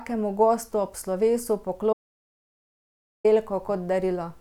vsakemu gostu ob slovesu poklonijo izdelkov kot darilo.